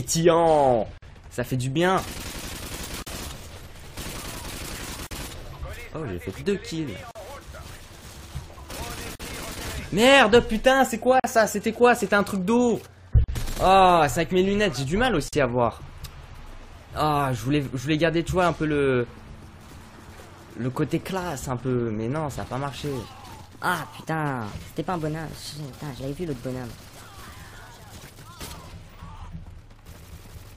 pétillant Ça fait du bien Oh, j'ai fait deux kills Merde, putain, c'est quoi ça C'était quoi C'était un truc d'eau Oh, 5000 lunettes, j'ai du mal aussi à voir. Ah, oh, je voulais, je voulais garder, tu vois, un peu le, le côté classe un peu. Mais non, ça a pas marché. Ah putain, c'était pas un bonhomme. Putain, je l'avais vu l'autre bonhomme.